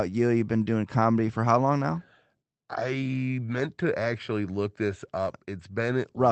you. You've been doing comedy for how long now? I meant to actually look this up. It's been at roughly